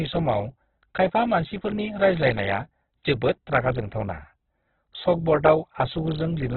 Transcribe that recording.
समाव खायफा मानसिफोरनि रायज्लायनाया जोबोद रागा जोंथावना; चकब'र्डाव आसुगुरजों लिरनाय